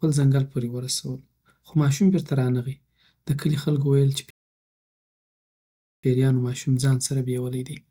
خپل ځنګل پوری ورسول خو ماشوم بیرته را نه غلی دکلی خلګو ویل چی پیریانوماشو ځان سره بیولی دی